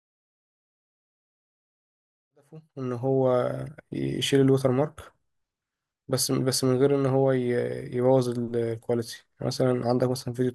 ديتكشن او اي حاجه تمام هو هدفه ان هو يشيل الوتر مارك بس بس من غير ان هو ي- يبوظ الكواليتي مثلا عندك مثلا فيديو